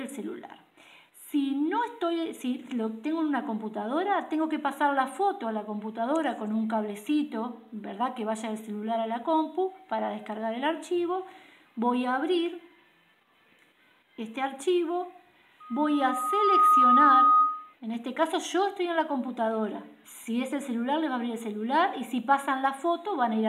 celular si no estoy, si lo tengo en una computadora, tengo que pasar la foto a la computadora con un cablecito, ¿verdad? Que vaya del celular a la compu para descargar el archivo. Voy a abrir este archivo, voy a seleccionar, en este caso yo estoy en la computadora. Si es el celular, le va a abrir el celular y si pasan la foto van a ir